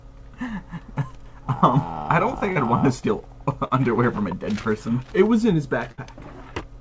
um, uh, I don't think I'd want to steal underwear from a dead person. It was in his backpack.